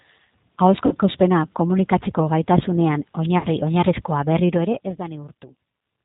Ahozko ekoizpena, komunikatzeko gaitasunean oinarri-oinarrizkoa, berriro ere ez da neurtu.